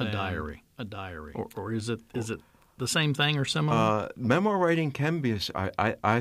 than a diary, or or is it is it the same thing or similar? Uh, memoir writing can be, I